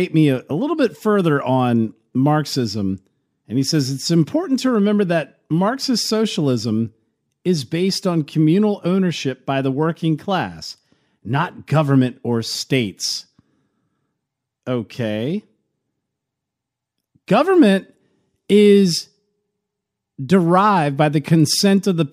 me a, a little bit further on Marxism. And he says it's important to remember that Marxist socialism is based on communal ownership by the working class, not government or states. Okay. Government is derived by the consent of the